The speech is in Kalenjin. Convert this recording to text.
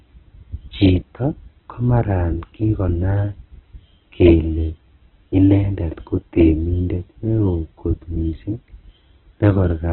chito komaran kikonaak kele inendet kotemindet neo kot missing' nekor